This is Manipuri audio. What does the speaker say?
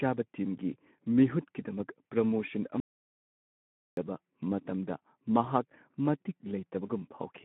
ꯆꯥꯕ ꯇꯤꯝꯒꯤ ꯃꯤꯍꯨꯠꯀꯤꯗꯃꯛ ꯄ꯭ꯔꯃꯣꯁꯟ ꯑꯃ ꯉꯝꯈꯤꯗꯕ ꯃꯇꯝꯗ ꯃꯍꯥꯛ ꯃꯇꯤꯛ ꯂꯩꯇꯕꯒꯨꯝ ꯐꯥꯎꯈꯤ꯫